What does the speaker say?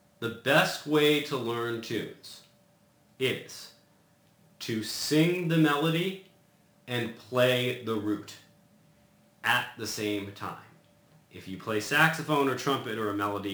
best way to learn tunes is to sing the melody and play the root at the same time. If you play saxophone or trumpet or a melody